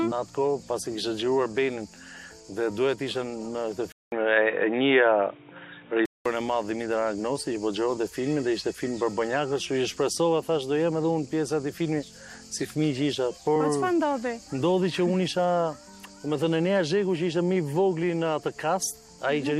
në atë kohë, pasi kisha gjiruar benin, dhe duhet isha në këtë film e, njëja rizorën e madhë Dimitra Agnosi, që po gjerohet dhe filmin, dhe ishte film për bënjakës, që i shpresova, thash, do jem edhe unë pjesat i filmin, si fmi që isha. Por, që fa ndodhi? Ndodhi që unë isha, me thënë, e nea zheku që ishte mi vogli në atë kast A i gjerinde